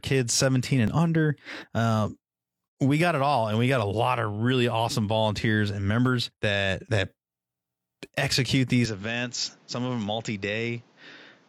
kids 17 and under uh, we got it all and we got a lot of really awesome volunteers and members that that execute these events some of them multi-day